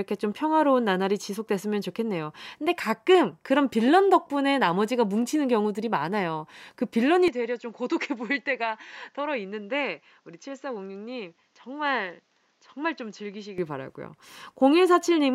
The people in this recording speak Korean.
이렇게 좀 평화로운 나날이 지속됐으면 좋겠네요. 근데 가끔 그런 빌런 덕분에 나머지가 뭉치는 경우들이 많아요. 그 빌런이 되려 좀 고독해 보일 때가 더러 있는데, 우리 7406님, 정말 정말 좀 즐기시길 바라고요. 0147님은